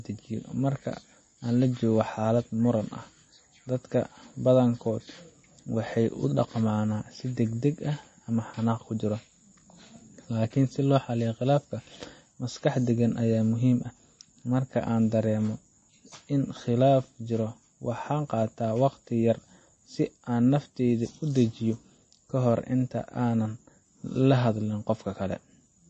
dejiyo. Marka la joogo xaalad muran ah, dadka badankood waxay u dhaqmaan si degdeg ah ama xanaaq ku jiro. Laakiin si loo xalliyo khilaaf, maskax deggan ayaa muhiim ah. Marka aan dareemo in khilaaf jiro, waxaan qaataa waqti yar si aan naftayda u dejiyo ka hor inta aanan la hadlin qofka kale.